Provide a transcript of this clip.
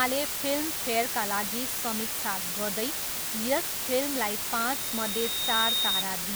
फिल्मफेयरका लागि समीक्षा गर्दै यस फिल्मलाई पाँचमध्ये चार तारा